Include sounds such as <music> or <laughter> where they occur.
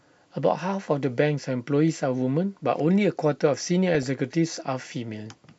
about half of the bank's employees are women but only A quarter of senior executives are female <noise>